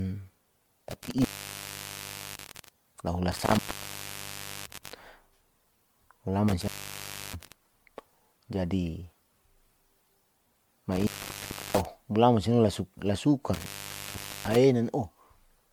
lahul mulama jadi loh mulaman sinola su lasukan ahena oh